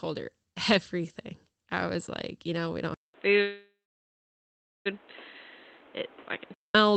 told her everything. I was like, you know, we don't have food. It fucking smells